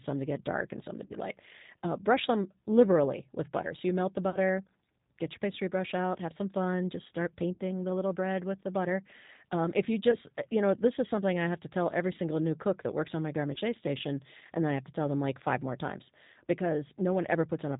some to get dark and some to light. Uh, brush them liberally with butter. So you melt the butter. Get your pastry brush out, have some fun, just start painting the little bread with the butter. Um, if you just, uh, you know, this is something I have to tell every single new cook that works on my garde manger station, and then I have to tell them like five more times because no one ever puts enough